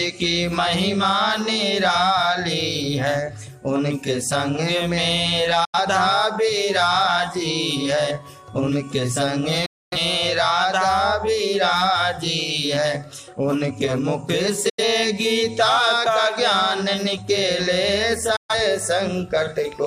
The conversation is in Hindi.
जी की महिमा निराली है उनके संग में राधा बिराजी है उनके संग में राधा राजी है उनके मुख से गीता का ज्ञान निकले सारे संकट को